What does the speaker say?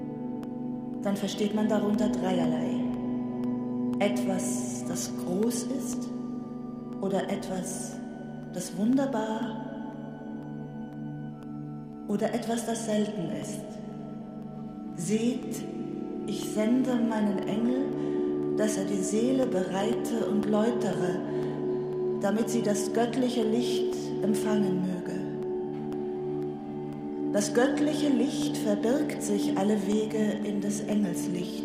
dann versteht man darunter dreierlei. Etwas, das groß ist, oder etwas, das wunderbar oder etwas, das selten ist. Seht, ich sende meinen Engel, dass er die Seele bereite und läutere, damit sie das göttliche Licht empfangen möge. Das göttliche Licht verbirgt sich alle Wege in des Engels Licht.